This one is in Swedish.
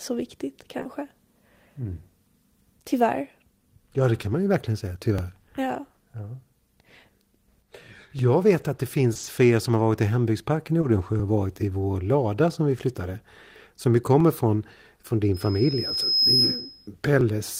så viktigt kanske. Mm. Tyvärr. Ja, det kan man ju verkligen säga, tyvärr. Ja. ja. Jag vet att det finns, för er som har varit i hembygdsparken i Odensjö och varit i vår lada som vi flyttade, som ju kommer från, från din familj. Alltså. Det är ju mm. Pelles,